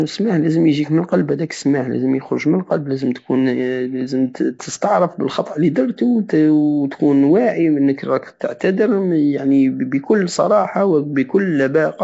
السماح لازم يجيك مالقلب هداك السماح لازم يخرج مالقلب لازم تكون- لازم تستعرف بالخطئ الي درتو وكون واعي انك راك تعتدر من- يعني بكل صراحة وبكل لباقة